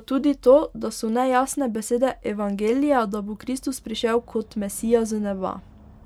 tudi to, da so nejasne besede evangelija, da bo Kristus prišel kot Mesija z neba.